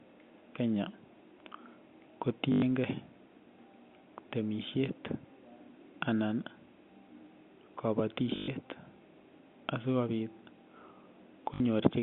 kenya kotiengee temisiet anan kabatisiet asikobit konyorchike